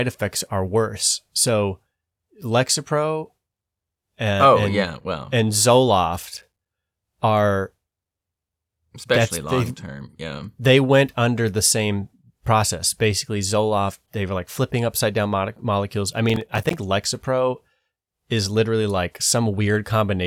effects are worse so lexapro and, oh and, yeah well and zoloft are especially long term yeah they went under the same process. Basically, Zoloft, they were like flipping upside down mo- molecules. I mean, I think Lexapro is literally like some weird combination